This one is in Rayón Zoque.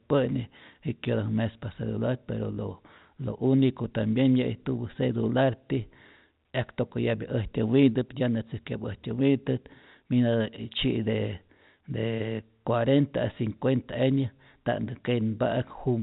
pä'ni, jikyota mespa celular, pero lo lo unico tambien nyä'ijtupä celularti 'yajtokojyapya äjtyä wintäp, tyanyatzäjkapya äjtyä witäp, minatä tzyi'i de de cuarenta a cincuenta año nta'ntä kenpa'äk jumpa